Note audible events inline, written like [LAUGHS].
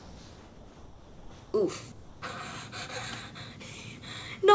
Oof. [LAUGHS]